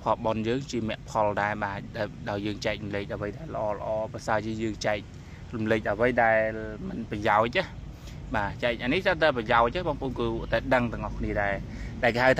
ផលបុណ្យយើងជាមគ្គផលដែរបាទដោយយើងចែករំលែកអ្វីដែលល្អល្អប្រសើរជាយើងចែករំលែកអ្វីដែលមិនប្រយោជន៍ណាបាទចែកអានេះតែប្រយោជន៍ទេបងប្អូនគឺតែដឹងទាំងអស់គ្នាដែរតែគេហៅថ